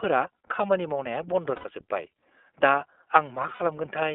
खामानि मावनाया बन्द जाजोबबाय। दा, आं मा खालामगोनथाय?